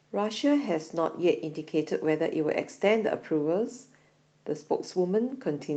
Russia has not yet indicated whether it will extend the approvals the spokeswoman continued